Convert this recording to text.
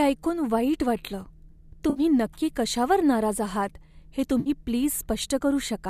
ऐकून वाईट वाटलं. तुम्ही नक्की कशावर नाराज आहात हे तुम्ही प्लीज स्पष्ट करू शकाल